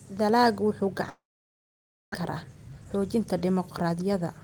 Dalaggu wuxuu gacan karaa xoojinta dimuqraadiyadda.